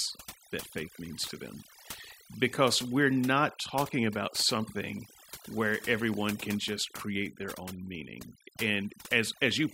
that faith means to them because we're not talking about something where everyone can just create their own meaning. And as as you